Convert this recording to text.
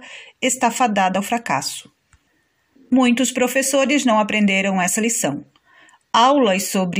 está fadada ao fracasso. Muitos professores não aprenderam essa lição. Aulas sobre